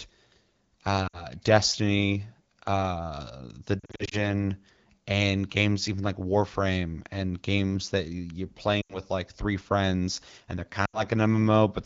uh, Destiny, uh, the Division, and games even like Warframe and games that you're playing with like three friends and they're kind like an MMO but